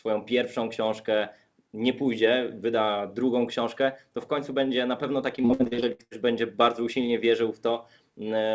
swoją pierwszą książkę, nie pójdzie, wyda drugą książkę, to w końcu będzie na pewno taki moment, jeżeli ktoś będzie bardzo usilnie wierzył w to, mm, e,